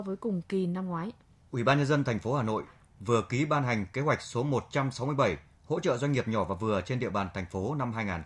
với cùng kỳ năm ngoái. Ủy ban nhân dân thành phố Hà Nội vừa ký ban hành kế hoạch số 167 hỗ trợ doanh nghiệp nhỏ và vừa trên địa bàn thành phố năm